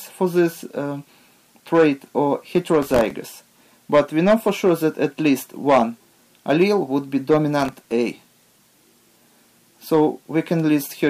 for this uh, trait or heterozygous. But we know for sure that at least one allele would be dominant A. So we can list her